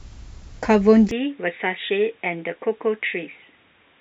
Kat Von D Versace and the Cocoa Trees